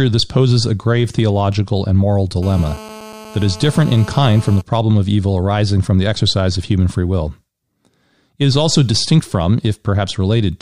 this poses a grave theological and moral dilemma that is different in kind from the problem of evil arising from the exercise of human free will. It is also distinct from, if perhaps related